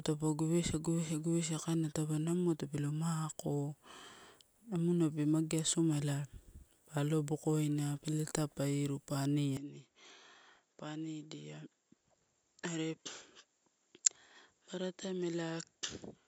pa gowesia, gowesia, gowesia kaina taupe namua tape lo mako, namuna tape mageasoma ela pa alo bokoina peletai pa iru pa aniani. Pa anidia, are papara taim ela.